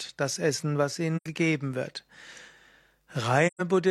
das essen, was ihnen gegeben wird. Reine Buddhisten,